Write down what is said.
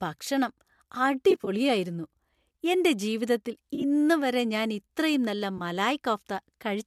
ഭക്ഷണം അടിപൊളിയായിരുന്നു . എന്‍റെ ജീവിതത്തിൽ ഇന്നുവരെ ഞാൻ ഇത്രയും നല്ല മലായ് കോഫ്ത